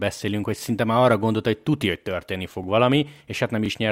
beszélünk, hogy szinte már arra gondolt, hogy tuti, hogy történni fog valami, és hát nem is nyert